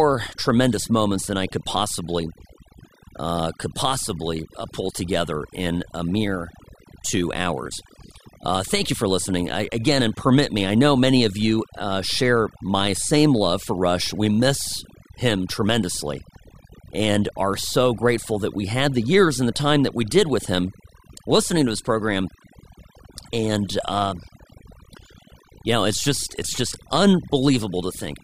tremendous moments than I could possibly uh, could possibly uh, pull together in a mere two hours. Uh, thank you for listening I, again, and permit me. I know many of you uh, share my same love for Rush. We miss him tremendously and are so grateful that we had the years and the time that we did with him listening to his program and uh, you know it's just it's just unbelievable to think